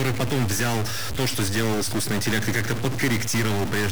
потом взял то, что сделал искусственный интеллект и как-то подкорректировал, прежде